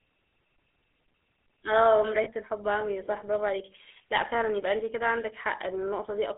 اه مراية الحب عمياء صح برافو عليكي لا فعلا يبقى انت كده عندك حق النقطة دي